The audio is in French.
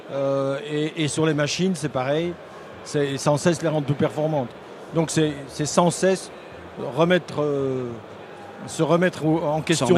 Euh, et, sur les machines, c'est pareil et sans cesse les rendre plus performantes. Donc c'est sans cesse remettre, euh, se remettre en question.